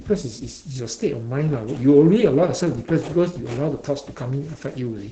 depressed is is is your state of mind lah you will only allow yourself depressed because you allow the thoughts to come in affect you